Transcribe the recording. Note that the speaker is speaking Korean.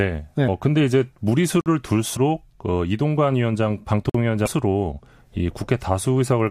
네. 네. 어 근데 이제 무리수를 둘수록 어, 이동관 위원장, 방통위원장 스스로 이 국회 다수 의석을